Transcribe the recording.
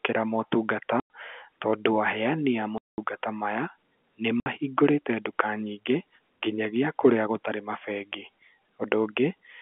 motungata, tondũ aheyani a motungata maya, nĩmahingũrĩte nduka nyingĩ, nginyagia kũrĩa gũtarĩ mabengi. Ũndũ ũngĩ,